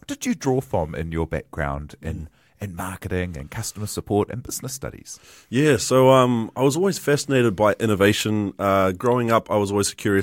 what did you draw from in your background in in marketing and customer support and business studies? Yeah, so um, I was always fascinated by innovation. Uh, growing up, I was always a curious